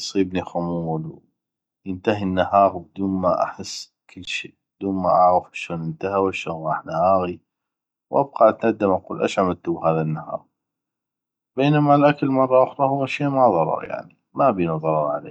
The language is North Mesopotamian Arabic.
يصيبني خمول ينتهي النهاغ بدون ما احس بكلشي بدون ما اعغف اشون انتهى واشون غاح نهاغي وابقى اتندم اقول اش عملتو بهذا النهاغ بينما الاكل مره اخرى هو شي ما ضروري ما بينو ضرر علي